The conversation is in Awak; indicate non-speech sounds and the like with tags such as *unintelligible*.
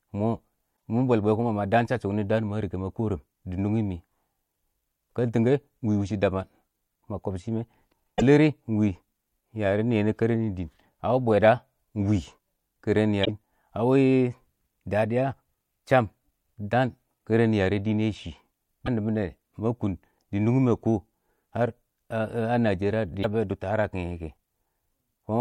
mɔ ,mɪ bwɛl bwɛ *unintelligible* ma rɪka ,ma kɔram dɪ nʊngɪ mɪ,kɛltɪgɛ, ɪng wɪ wʊshɛ dabam, makɔmshɪ mɛ, birliri ɪng wɪ, yare nni kɛ rɛ nɪɪn nɪ yɛ diɪ,a wɪ bwɛda ɪng wɪ,kɛrɛ nɪ dɪɪn. a wi dadɪya, cham dɪ daan kɛrɛ nɪ yare dɪɪn yɛ shɪ.daan nɪbɔn da dɪ ba kull nungi a kɔ kɪ ngar nisheriya dɪ a bi dʊbtɛ ngar kɪngnɛ kɛ mwan